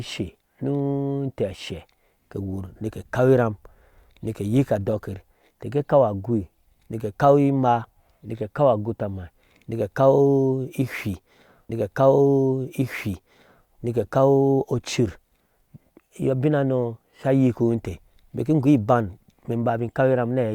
ishee ni inte nashɛ ke wur nike kaw ekaw imaa nike ekaw agutamki ni ke kaw ihwi nike kaw ocir binhano sha nyikiwinte imee ki in goo iban ime bin kaw iram ni aei